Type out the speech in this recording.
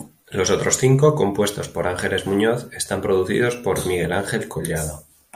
Los otros cinco, compuestos por Ángeles Muñoz, están producidos por Miguel Ángel Collado.